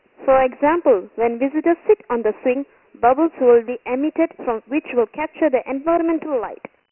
for example when visitors sit on the swing bubbles will be emitted from which will capture the environmental light